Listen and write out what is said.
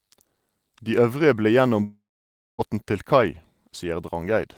- De øvrige ble igjen om båten til kai, sier Drangeid.